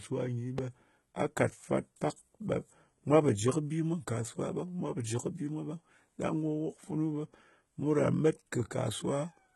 nyi, ɓe a kàt fwat. Pak ɓe mwa pò ji kɨ bi mwa nkasuwa ɓang. Mwa pò ji kɨ bi mwa ɓang. Ɗang ko wok funu ɓe mu ran met kɨ kasuwa